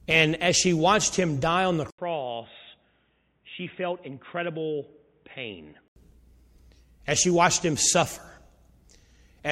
And as she watched him die on the cross, she felt incredible pain. As she watched him suffer, as